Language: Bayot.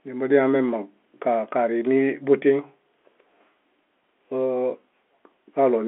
Źemodehamemaŋ, ka- karii nii butieŋ óo kaɭo